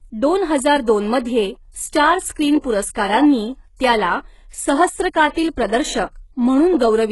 दोन हजार दोन मध्ये स्टार स्क्रीन पुरस्कारांनी त्याला 'सहस्त्रकातील प्रदर्शक' म्हणून गौरविले.